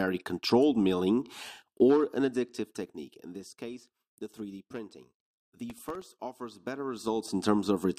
numeric controlled milling, or an additive technique, in this case, the 3D printing. The first offers better results in terms of